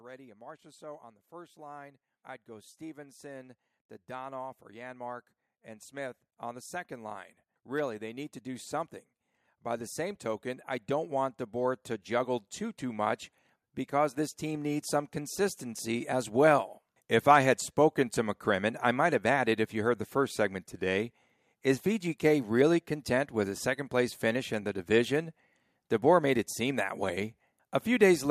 Pacioretty, and Marchessault on the first line. I'd go Stephenson, the Donoff, or Janmark, and Smith on the second line. Really, they need to do something. By the same token, I don't want DeBoer to juggle too too much because this team needs some consistency as well. If I had spoken to McCrimmon, I might have added, if you heard the first segment today, is VGK really content with a second place finish in the division? DeBoer made it seem that way. A few days